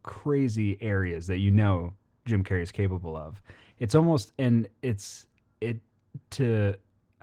crazy areas that you know Jim Carrey is capable of. It's almost, and it's, it, to,